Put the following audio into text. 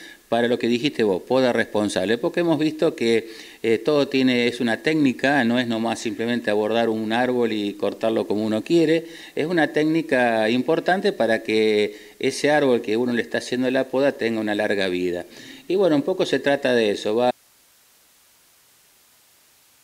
para lo que dijiste vos, poda responsable, porque hemos visto que eh, todo tiene, es una técnica, no es nomás simplemente abordar un árbol y cortarlo como uno quiere, es una técnica importante para que ese árbol que uno le está haciendo la poda tenga una larga vida. Y bueno, un poco se trata de eso, va, Sonia